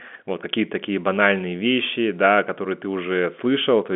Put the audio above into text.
вот какие-то такие банальные вещи, да, которые ты уже слышал, то есть